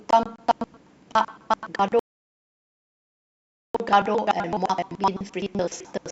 murtabak Gado Gado and Mung Bean Fritters